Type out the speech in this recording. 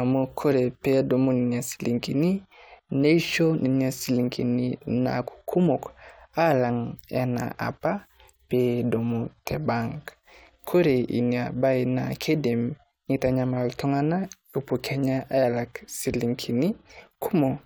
amu ore pee edumu nena shilingini naa keisho nena shilingini aaku kumok alang enapa pee idumu te bank. Kore ina baye naa kidim neitanyamal iltung'anak epukenya aalak shilingini kumok